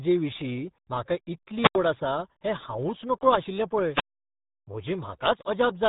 तुजेविशीं म्हाका इतली ओड आसा हें हावूंच नकळो आशिल्लें पळय. म्हजे म्हाकाच अजाप